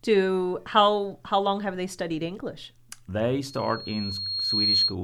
to how how long have they studied English? They start in Swedish